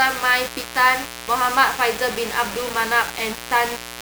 Putumaippittan Muhamad Faisal Bin Abdul Manap and Tan